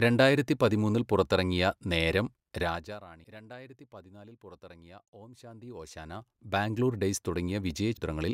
രണ്ടായിരത്തി പതിമൂന്നിൽ പുറത്തിറങ്ങിയ നേരം, രാജാ റാണി, രണ്ടായിരത്തി പതിനാലിൽ പുറത്തിറങ്ങിയ ഓം ശാന്തി ഓശാന, ബാംഗ്ലൂർ ഡേയ്സ് തുടങ്ങിയ വിജയചിത്രങ്ങളിൽ